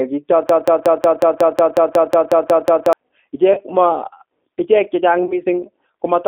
kiyakik chotok ichek chechang' mising'